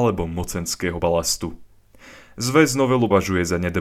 alebo mocenského balastu. Zväz novelu považuje za